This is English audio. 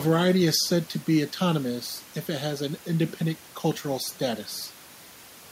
variety is said to be autonomous if it has an independent cultural status.